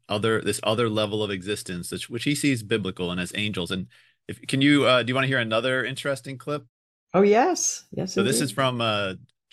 other this other level of existence which, which he sees biblical and as angels and if can you uh do you want to hear another interesting clip oh yes yes so indeed. this is from uh